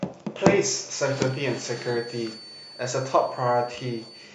place safety and security as the top priority